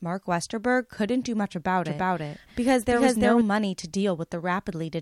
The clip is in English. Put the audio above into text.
Mark Westerberg couldn't do much about it because there was no money to deal with the rapidly